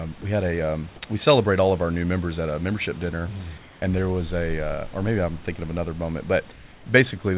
we had a um, we celebrate all of our new members at a membership dinner mm-hmm. and there was a uh, or maybe i'm thinking of another moment but basically